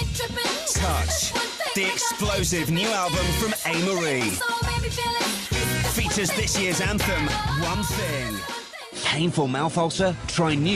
Touch, the explosive new album from A. Marie. Features this year's anthem, One Thing. Painful mouth ulcer? Try new